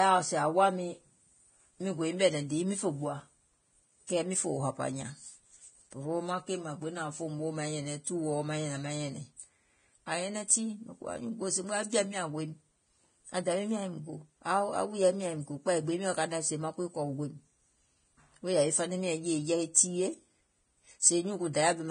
yaȧa sèè ȧŋ woȧ mìŋ, mìŋ gòiŋ ɓɛ̀ɛ̀nɛ̀ŋ dìì miŋ fè gbòȧ, kɛɛ miŋ fòo hɔ̀pȧ nyȧȧŋ, òfoo maŋ keì maŋ gbiŋ nȧŋ ȧŋ fòum woò, kɛɛ mìŋ fòo hɔ̀pȧ nyȧȧŋ, ȧŋ nyɛnɛŋ tii, aŋ jɔ̀ȧim nyȧŋ gòìm, aŋ dȧwiim nyȧŋ gòìm, aŋ wùìyaim nyȧŋ aim gò, aŋ kpȧyiim nyȧŋ aim gò, kpȧi gbee miɔ̀ŋ kȧìŋ nɛ sèè maŋ kuii kɔ̀ gòìm, wèè yàwi faniŋ miɔ̀ŋ jèè jɛ̀i e tiiyè, sèè nyùùŋ guùŋ dayȧ ɓèmȧŋ